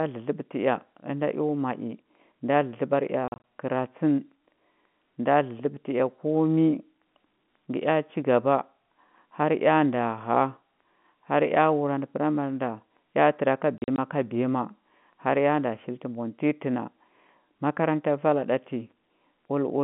dlədləɓətə ea ənda eo ma i nda dlədləɓar ea kəratsən nda dlədləbətə ea komi ngə ea cigaba har ea nda həa har ea wurandə pəramari nda ea təra ka biyama ka biyama har ya nda shili tə mbwa nə təya tə na makaranta vala ɗa ti oaloaləu